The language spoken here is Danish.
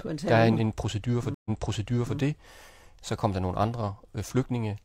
På en der er en, en procedure for mm. det. Så kom der nogle andre øh, flygtninge,